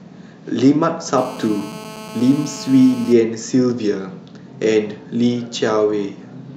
Limat Sabtu Lim Swee Lian Sylvia and Li Jiawei